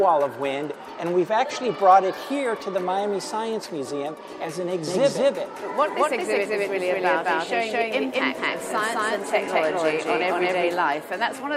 wall of wind and we've actually brought it here to the Miami Science Museum as an exhibit. What this exhibit is really about is showing the impact of science and technology on everyday life. And that's one of